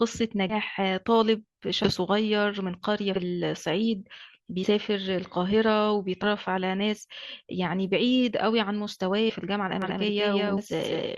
قصة نجاح آه، طالب شاب صغير من قرية الصعيد بيسافر القاهرة وبيتعرف على ناس يعني بعيد قوي عن مستواه في الجامعة الأمريكية وناس آه،